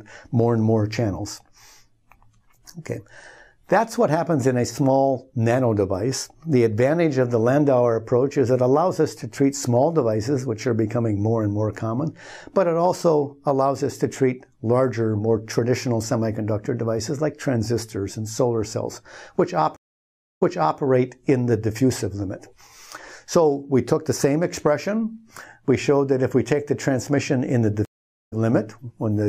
more and more channels. Okay. That's what happens in a small nano device. The advantage of the Landauer approach is it allows us to treat small devices, which are becoming more and more common, but it also allows us to treat larger, more traditional semiconductor devices like transistors and solar cells, which operate in the diffusive limit. So we took the same expression. We showed that if we take the transmission in the diffusive limit, when